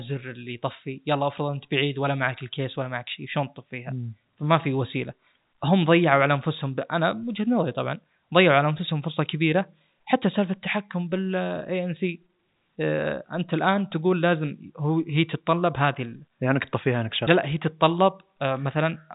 زر اللي يطفي يلا افرض انت بعيد ولا معك الكيس ولا معك شيء شلون تطفيها؟ فما في وسيله هم ضيعوا على انفسهم ب... انا بوجهه نظري طبعا ضيعوا على انفسهم فرصه كبيره حتى سالفه التحكم بالاي ان آه، سي انت الان تقول لازم هو هي تتطلب هذه ال... يعني تطفيها انك شغل لا لا هي تتطلب آه، مثلا